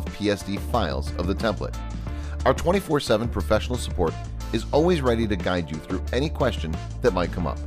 PSD files of the template. Our 24-7 professional support is always ready to guide you through any question that might come up.